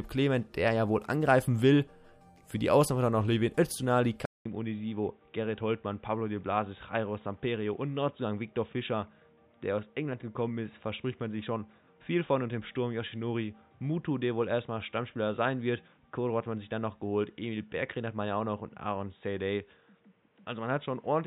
Clement, der ja wohl angreifen will. Für die Ausnahme dann noch Levin Öztunali, Karim Onisivo, Gerrit Holtmann, Pablo de Blasis, Jairo Samperio und Nordzugang Viktor Fischer, der aus England gekommen ist, verspricht man sich schon viel von und im Sturm Yoshinori Mutu, der wohl erstmal Stammspieler sein wird. Koro hat man sich dann noch geholt, Emil Berggren hat man ja auch noch und Aaron Seyday. Also man hat schon ordentlich